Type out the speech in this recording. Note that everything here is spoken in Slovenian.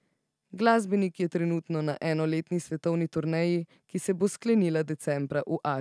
Glasbenik je trenutno na enoletni svetovni turneji, ki se bo sklenila decembra v